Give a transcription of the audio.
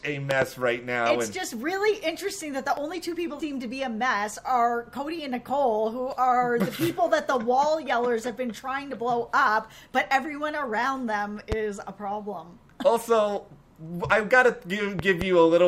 a mess right now. It's and just really interesting that the only two people seem to be a mess are Cody and Nicole, who are the people that the wall yellers have been trying to blow up, but everyone around them is a problem. also, I've got to give, give you a little